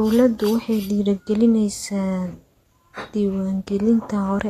Dawladdu waxay dhiirigelinaysaa diiwaangelinta hore